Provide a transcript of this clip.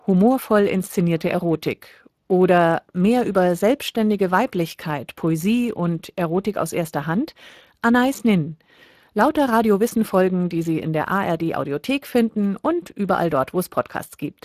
humorvoll inszenierte Erotik. Oder mehr über selbstständige Weiblichkeit, Poesie und Erotik aus erster Hand? Anais Nin. Lauter Radiowissen folgen, die Sie in der ARD Audiothek finden und überall dort, wo es Podcasts gibt.